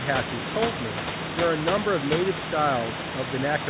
Haase told me there are a number of native styles of vernacular